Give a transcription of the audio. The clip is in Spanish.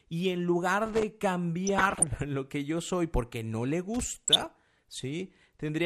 y en lugar de cambiar lo que yo soy porque no le gusta, ¿sí? Tendría